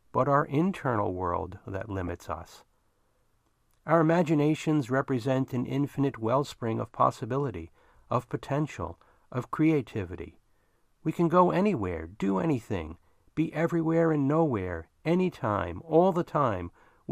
but our internal world that limits us. Our imaginations represent an infinite wellspring of possibility, of potential, of creativity. We can go anywhere, do anything, be everywhere and nowhere, any time, all the time,